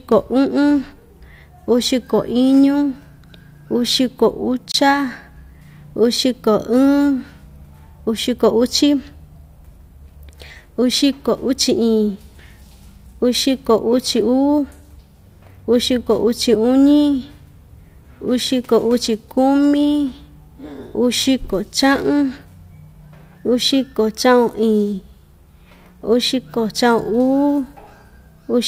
u'un, uxiko iñu, uxiko ucha, uxiko ɨɨn, uxiko uchi, uxiko uchi iin, uxiko uchi uu, uxiko uchi uñi, uxiko uchi kumi, uxiko cha'un, uxiko cha'un iin, uxiko cha'un uu,